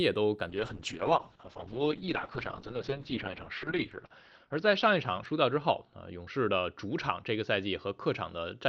也都感觉很绝望啊，仿佛一打客场咱就先记上一场失利似的。而在上一场输掉之后啊，勇士的主场这个赛季和客场的战